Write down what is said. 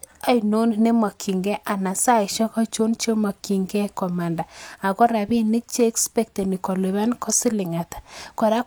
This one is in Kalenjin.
ainon nemokinge anan saishek achon chemokinge komanda ago rabinik che expekeni kolipan ko siling ata kora